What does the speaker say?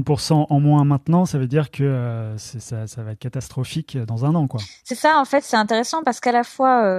en moins maintenant, ça veut dire que ça, ça, va être catastrophique dans un an, quoi. C'est ça, en fait, c'est intéressant parce qu'à la fois,